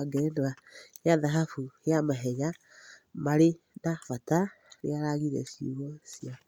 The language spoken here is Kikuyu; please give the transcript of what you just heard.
ngerenwa ya thahabu ya Mahenya marĩ na Batĩ nĩaragire ciugo cia